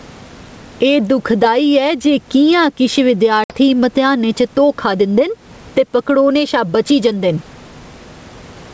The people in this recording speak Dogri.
एह् दुखदाई ऐ जे कि'यां किश विद्यार्थी मतेहानें च धोखा दिंदे न ते पकड़ोने शा बची जंदे न।